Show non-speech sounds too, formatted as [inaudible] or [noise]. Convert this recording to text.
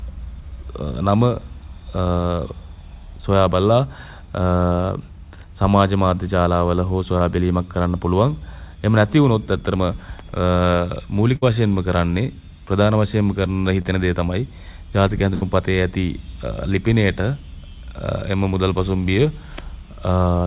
[hesitation] සොයා බලා [hesitation] සමාජ මාධ්‍ය ජාලාවල හෝ සොයා බැලීමක් කරන්න පුලුවන්. එහෙම නැති වුනොත් ඇත්තටම [hesitation] මූලික වශයෙන්ම කරන්නේ [hesitation] ප්‍රධාන වශයෙන්ම කරන්න හිතෙන දේ තමයි [hesitation] ජාතික හැඳුනුම්පතේ ඇති ලිපිනයට [hesitation] එම මුදල් පසුම්බිය [hesitation]